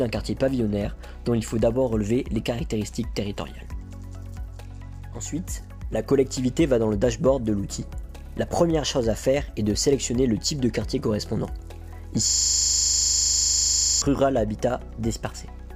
d'un quartier pavillonnaire dont il faut d'abord relever les caractéristiques territoriales. Ensuite, la collectivité va dans le dashboard de l'outil. La première chose à faire est de sélectionner le type de quartier correspondant. Ici, rural habitat dispersé.